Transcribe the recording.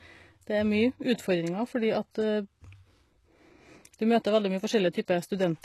Det er mye utfordringer, fordi at du møter veldig mye forskjellige type studenter.